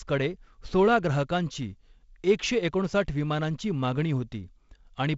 सोळा ग्राहकांची एकशे एकोणसाठ विमानांची मागणी होती आणि